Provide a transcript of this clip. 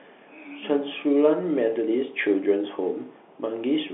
Chen Su Lan Methodist Children's Home Mangis